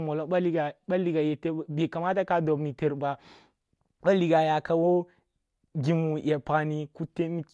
mullong ba liga yete baliga be kamata kah ɗob ni ter ba, ъa liga yakam wo gimu ya yakni